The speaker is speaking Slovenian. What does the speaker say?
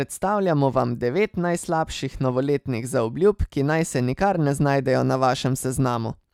Predstavljamo vam devet najslabših novoletnih zaobljub, ki naj se nikar ne znajdejo na vašem seznamu!